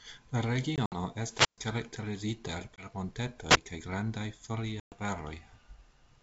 La regiono karakterizita montetoj kaj grandaj foliarbaroj.